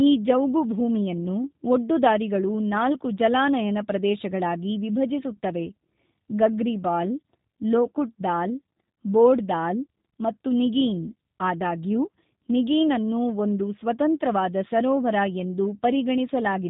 ಈ ಜೌಗು ಭೂಮಿಯನ್ನು ಒಡ್ಡುದಾರಿಗಳು ನಾಲ್ಕು ಜಲಾನಯನ ಪ್ರದೇಶಗಳಾಗಿ ವಿಭಜಿಸುತ್ತವೆ-ಗಗ್ರಿಬಾಲ್, ಲೋಕುಟ್ ದಾಲ್, ಬೋಡ್ ದಾಲ್ ಮತ್ತು ನಿಗೀನ್ (ಆದಾಗ್ಯೂ ನಿಗೀನ್ ಅನ್ನು ಒಂದು ಸ್ವತಂತ್ರವಾದ ಸರೋವರ ಎಂದು ಪರಿಗಣಿಸಲಾಗಿದೆ).